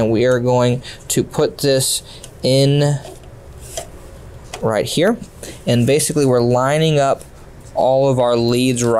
and we are going to put this in right here. And basically we're lining up all of our leads right